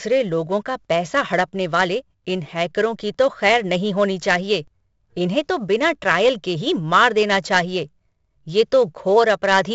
दूसरे लोगों का पैसा हड़पने वाले इन हैकरों की तो खैर नहीं होनी चाहिए, इन्हें तो बिना ट्रायल के ही मार देना चाहिए। ये तो घोर अपराधी